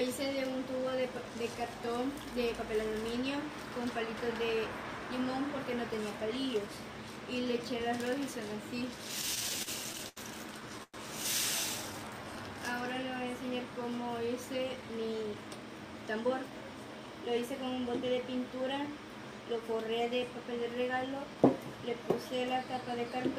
hice de un tubo de, de cartón de papel aluminio con palitos de limón porque no tenía palillos. Y le eché el arroz y son así. Ahora le voy a enseñar cómo hice mi tambor. Lo hice con un bote de pintura lo borré de papel de regalo, le puse la tapa de cartón